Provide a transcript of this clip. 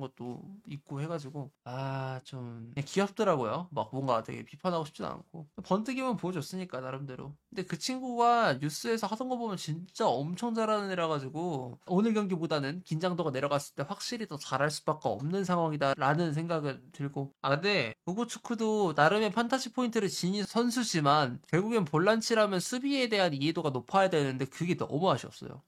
것도 있고 해가지고 아 좀 귀엽더라고요 막 뭔가 되게 비판하고 싶진 않고 번뜩이면 보여줬으니까 나름대로 근데 그 친구가 뉴스에서 하던 거 보면 진짜 엄청 잘하는 애라 가지고 오늘 경기보다는 긴장도가 내려갔을 때 확실히 더 잘할 수밖에 없는 상황 상황이다라는 생각을 들고 아 근데 우고축구도 나름의 판타지 포인트를 지닌 선수지만 결국엔 볼란치라면 수비에 대한 이해도가 높아야 되는데 그게 너무 아쉬웠어요.